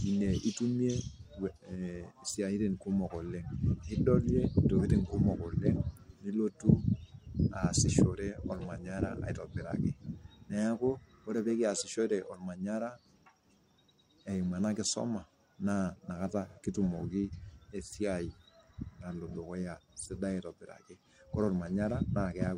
inie itumie siatin kumok oleng, idolie intokitin kumok oleng nilotu aasisoshore olmanyara aitobiraki, naaku ore pekiasishore olmanyara eimu ena kisoma naa inakata kitumoki esiai nalo dukuya sidai aitobiraki, kore ilmanyara naa keaku